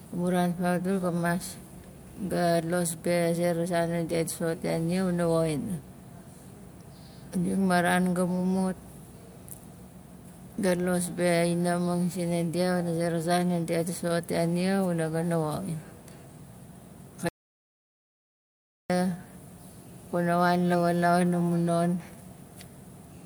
amu ran fagdul ga mas ga los be a zera zan nandia di soxot ya nia wana woxin xuning ma ran ga mumut ga los be a inaxamang sinandia wana zera zan nandia di soxot ya nia wana ga na woxin kait nia kuna wan lawalau la mun non